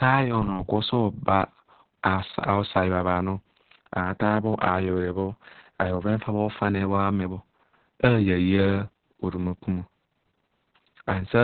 saayeng ono gwo osa aba osaibhabha nọ athaabho ayobhere bho ayeng bhoven fa bhofane bhaa ame bho, ayaya orumakum ọ. And sa